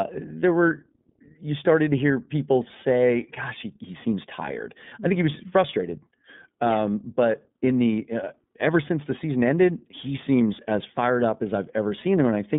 there were you started to hear people say, "Gosh, he, he seems tired." I think he was mm-hmm. frustrated, um, yeah. but in the uh, ever since the season ended, he seems as fired up as I've ever seen him, and I think